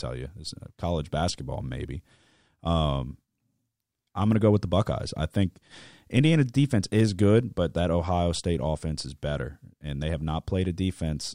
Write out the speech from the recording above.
tell you. It's uh, college basketball, maybe. Um, I'm going to go with the Buckeyes. I think Indiana defense is good, but that Ohio State offense is better, and they have not played a defense